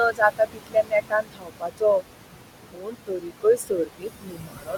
जाता तितल्या नेटान धांवपाचो, पूण तरीकय सर्तींत निमणोंच